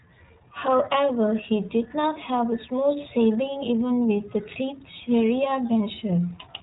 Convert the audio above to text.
However, he did not have a smooth sailing even with the clipped Sharia Benches.